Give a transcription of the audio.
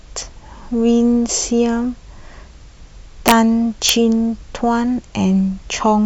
Tan Chin Tuan and Chong